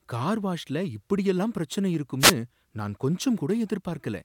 Car வாஷ்ல இப்படியெல்லாம் பிரச்சனை இருக்கும்னு நான் கொஞ்சம்கூட எதிர்பார்க்கல.